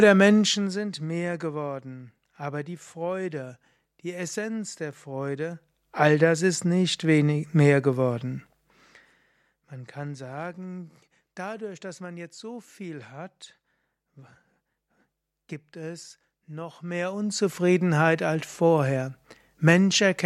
der Menschen sind mehr geworden, aber die Freude, die Essenz der Freude, all das ist nicht wenig mehr geworden. Man kann sagen, dadurch, dass man jetzt so viel hat, gibt es noch mehr Unzufriedenheit als vorher. Mensch